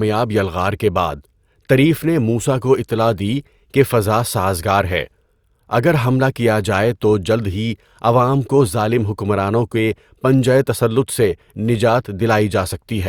کامیاب یلغار کے بعد طریف نے موسیٰ کو اِطلاع دی کہ فضاء سازگار ہے، اگر حملہ کیا جائے تو جلد ہی عوام کو ظالم حکمرانوں کے پنجۂ تسلط سے نجات دِلائی جا سکتی